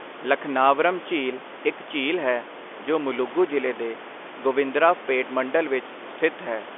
ਲਖਨਾਵਰਮ ਝੀਲ ਇੱਕ ਝੀਲ ਹੈ ਜੋ ਮੁਲੁਗੂ ਜ਼ਿਲ੍ਹੇ ਦੇ ਗੋਵਿੰਦਰਾਵਪੇਟ ਮੰਡਲ ਵਿੱਚ ਸਥਿਤ ਹੈ।